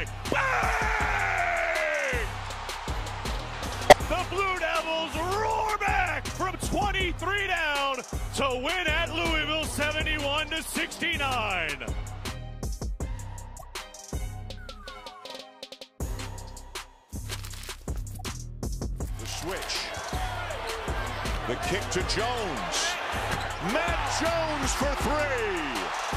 Bang! Devils roar back from 23 down to win at Louisville 71 to 69. The switch. The kick to Jones. Matt Jones for three.